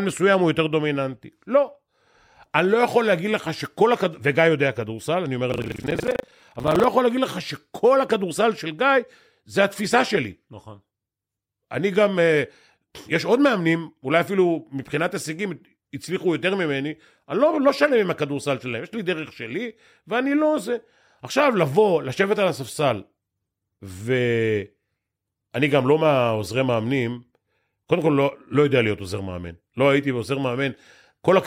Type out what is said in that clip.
מסוים הוא יותר דומיננטי. לא. אני לא יכול להגיד לך שכל הכדורסל, וגיא יודע כדורסל, אני אומר את זה לפני זה, אבל אני לא יכול להגיד לך שכל הכדורסל של גיא זה התפיסה שלי. נכון. אני גם, אה, יש עוד מאמנים, אולי אפילו מבחינת הישגים הצליחו יותר ממני, אני לא, לא שלם עם הכדורסל שלהם, יש לי דרך שלי, ואני לא זה. עכשיו לבוא, לשבת על הספסל, ואני גם לא מהעוזרי מאמנים, קודם כל לא, לא יודע להיות עוזר מאמן. לא הייתי עוזר מאמן. כל